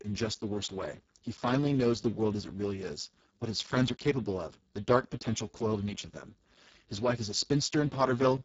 in just the worst way. He finally knows the world as it really is, what his friends are capable of, the dark potential coiled in each of them. His wife is a spinster in Potterville,